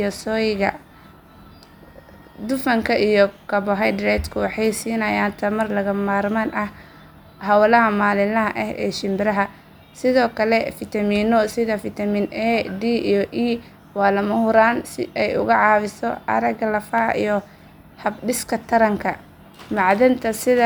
iyo soyga. Dufanka iyo karbohaydaraytku waxay siinayaan tamar lagama maarmaan u ah hawlaha maalinlaha ah ee shimbiraha. Sidoo kale, fiitamiino sida fiitamiin A, D, iyo E waa lama huraan si ay uga caawiso aragga, lafaha iyo habdhiska taranka. Macdanta sida